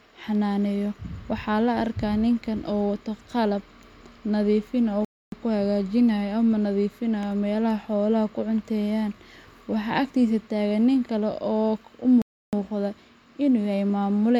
xanaaneeyo. Waxaa la arkayaa ninkan oo wata qalab nadiifin ah oo uu ku hagaajinayo ama nadiifinayo meelaha xooluhu ku cunteeyaan. Waxaa agtiisa taagan nin kale oo u muuqda inuu yahay maamule